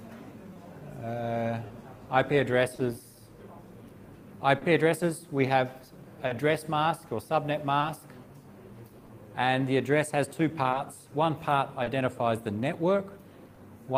Uh, IP addresses. IP addresses, we have address mask or subnet mask. And the address has two parts. One part identifies the network